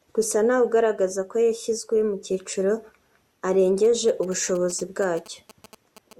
gusa ntawe ugaragaza ko yashyizwe mu cyiciro arengeje ubushobozi bwacyo